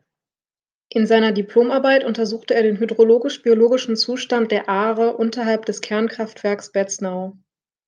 In seiner Diplomarbeit untersuchte er den hydrologisch-biologischen Zustand der Aare unterhalb des Kernkraftwerks Beznau.